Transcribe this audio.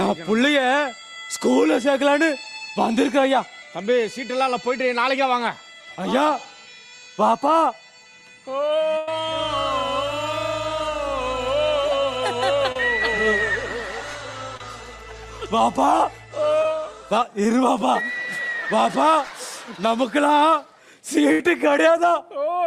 என் பிள்ளைய ஸ்கூல்ல சேர்க்கலான்னு வந்திருக்க ஐயா தம்பி சீட்டு எல்லாம் போயிட்டு நாளைக்கே வாங்க ஐயா பாப்பா பாப்பா வா இரு பாப்பா பாப்பா நமக்குலாம் சீட்டு கிடையாதா